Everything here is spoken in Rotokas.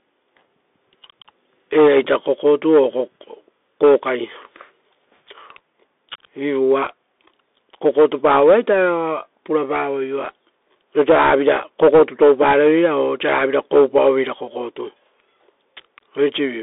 era kokai ora kokotu. Iu uva kokotu. Iu uva kokotupa aveita eva oa purapavoi, osiaragavira kokotu toupaeveira o osia ragavira koupaoveira kokotu. Eisivi.